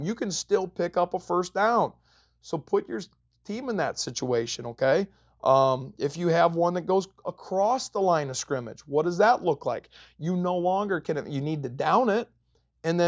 You can still pick up a first down. So put your team in that situation, okay? Um, if you have one that goes across the line of scrimmage, what does that look like? You no longer can, you need to down it. And